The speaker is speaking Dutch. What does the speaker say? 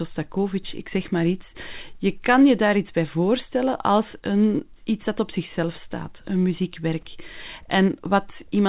Shostakovich, ik zeg maar iets. Je kan je daar iets bij voorstellen als een, iets dat op zichzelf staat, een muziekwerk. En wat iemand